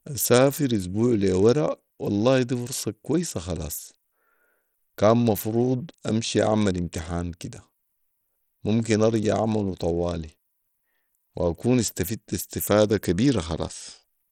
اسافر اسبوع لي ورا والله دي فرصه كويسه خلاص ،كان مفروض امشي اعمل امتحان كده ، ممكن ارجع اعمله طوالي واكون استفدت استفاده كبيره خلاص